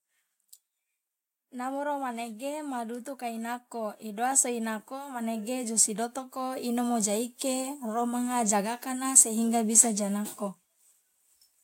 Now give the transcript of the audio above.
namoro manege ma dutu kai nako idoa so inako manege josi dotoko inomo ja ike romanga jagakana sehingga bisa janako